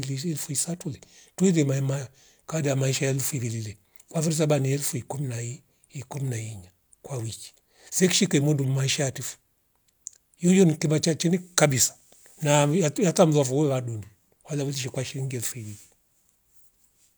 elfu isatule tweli maemaya kada maisha elfu iririle kwa viri saba ni elfu ikumnai ikumi na inya kwa wiki. Sikishike mundu mmashaatifo hio hio ni kima cha kabisa na muya tuyatuya hata mlwavu kadumu kwa liwishi kwa shilingi elfu iriri